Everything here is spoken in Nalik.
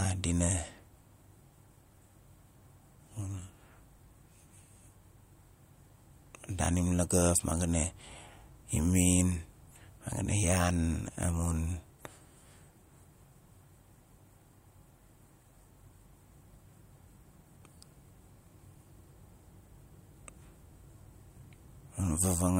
di na daanim lagaf ma ga na imin ma ga na yan amun vavangaan